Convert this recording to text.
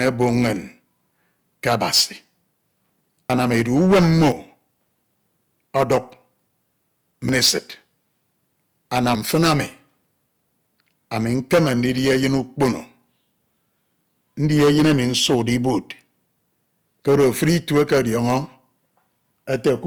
ọbọk inñ ke Abasi, anem edu uwem mmo ọduk inñ esid, anam mfin enu ami nkeme. ndidi ukpono, ndi eyin emi nsukde ibud koro efuri ito eke ọdiọñọ ete ke